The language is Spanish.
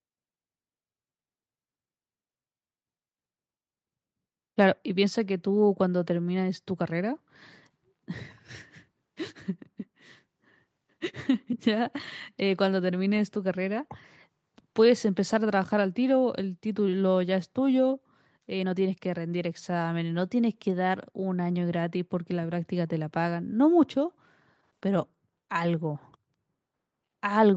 Claro, y piensa que tú cuando terminas tu carrera, ya, eh, cuando termines tu carrera, Puedes empezar a trabajar al tiro, el título ya es tuyo, eh, no tienes que rendir exámenes, no tienes que dar un año gratis porque la práctica te la pagan. No mucho, pero algo, algo,